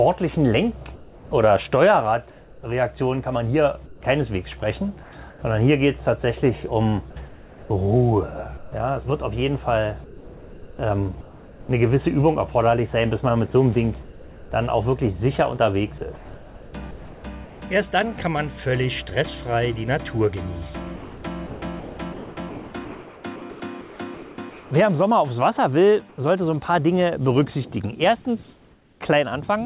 sportlichen Lenk- oder Steuerradreaktionen kann man hier keineswegs sprechen, sondern hier geht es tatsächlich um Ruhe. Ja, es wird auf jeden Fall ähm, eine gewisse Übung erforderlich sein, bis man mit so einem Ding dann auch wirklich sicher unterwegs ist. Erst dann kann man völlig stressfrei die Natur genießen. Wer im Sommer aufs Wasser will, sollte so ein paar Dinge berücksichtigen. Erstens klein anfangen